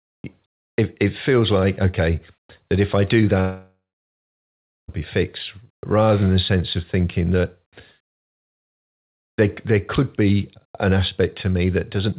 it, it feels like okay that if I do that, be fixed rather than the sense of thinking that there, there could be an aspect to me that doesn't